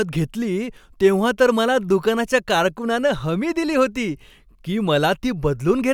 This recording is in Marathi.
घेतली, तेव्हा तर मला दुकानाच्या कारकुनानं हमी दिली होती, की मला ती बदलून घेता